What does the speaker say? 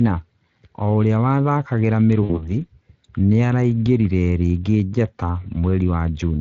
ouria wathakagĩra Mĩruthi nĩaraingĩrire rĩngĩ njata mweri wa Juni